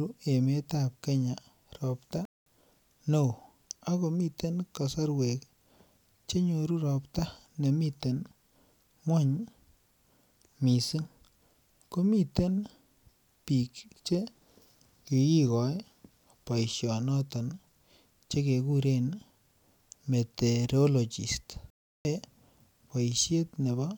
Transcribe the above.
emetab Kenya ropta neo ak komiten kosoruek chenyoru ropta nemiten ngwony missing' komiten bik chekikikoi boishonoto chekekuren meteorologist cheyoe boishet ana